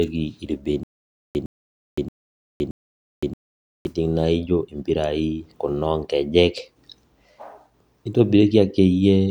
irbenia, intokiting impirai kuna onkejek, nitobirieki akeyie